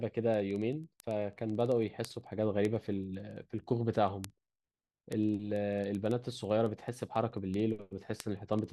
كده يومين فكان بدأوا يحسوا بحاجات غريبة في ال- في الكوخ بتاعهم ال- آه، البنات الصغيرة بتحس بحركة بالليل وبتحس إن الحيطان